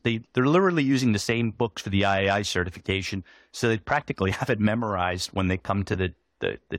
they they're literally using the same books for the IAI certification, so they practically have it memorized when they come to the the, the